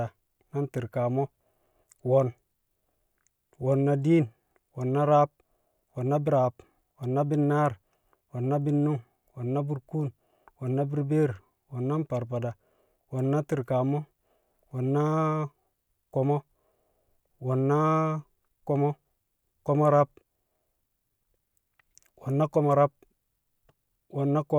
na ti̱rkamo̱, wo̱n, wo̱n na diin, wo̱n na rab, wo̱n na bi̱raab, wo̱n na bi̱nnaar, wo̱n na bi̱nnu̱ng, wo̱n na burkuun, wo̱n na burbeer, wo̱n na farfada, wo̱n na ti̱rkamo̱, wo̱n na- ko̱mo̱, wo̱n na- ko̱mo̱, ko̱mo̱ rab, wo̱n na ko̱mo̱ rab, wo̱n na